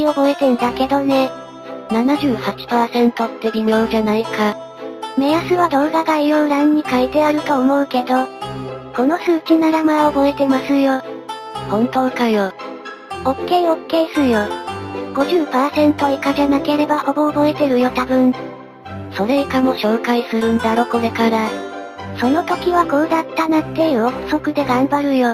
覚えてんだけどね。78%って微妙じゃないか。目安は動画概要欄に書いてあると思うけど、この数値ならまあ覚えてますよ。本当かよ。オッケーオッケーすよ。50%以下じゃなければほぼ覚えてるよ多分。それ以下も紹介するんだろこれから。その時はこうだったなっていう憶測で頑張るよ。